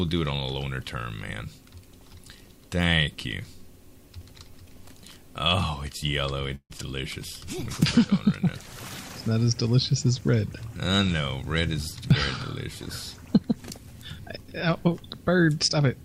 we'll do it on a loaner term, man. Thank you. Oh, it's yellow. It's delicious. It right it's not as delicious as red. I know. Red is very delicious. I, oh, bird, stop it.